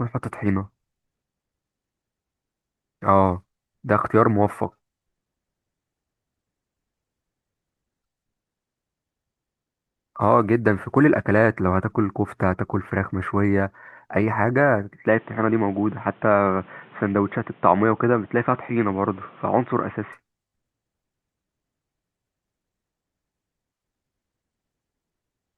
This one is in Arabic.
احط طحينه اه ده اختيار موفق اه جدا في كل الاكلات لو هتاكل كفته هتاكل فراخ مشويه اي حاجه تلاقي الطحينه دي موجوده حتى في سندوتشات الطعميه وكده بتلاقي فيها طحينه برضه فعنصر اساسي